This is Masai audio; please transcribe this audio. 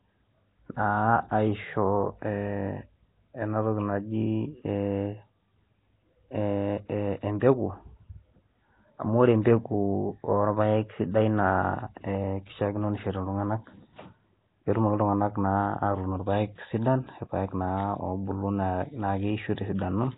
naa aisho ee ena toki naji empeku, amu ore empeku orpaek naa kishakino nishori iltunganak. pee etumoki iltunganak naa atuun lpaek sidai, ilpaek naa oobulu naa keisho tesidano,